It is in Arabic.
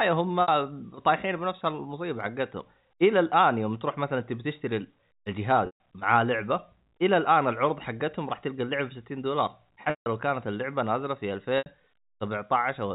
هم طايحين بنفس المصيبه حقتهم الى الان يوم تروح مثلا تبي تشتري الجهاز معاه لعبه الى الان العرض حقتهم راح تلقى اللعبه ب 60 دولار حتى لو كانت اللعبه نازله في 2017 او